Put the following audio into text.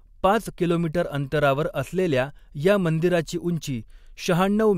पाच किलोमीटर अंतरावर असलेल्या या मंदिराची उंची शहाण्णव